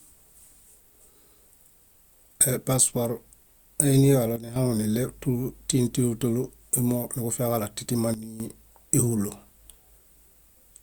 Epaspor einiġaɭo nihaŋuniɭew tú tin túlu túlu ímoo niġufiġaɭo atĩtiman nii éhulo.